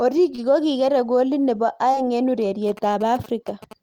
Origi kokikre kolit nebo aeng eng ureriet ab Africa.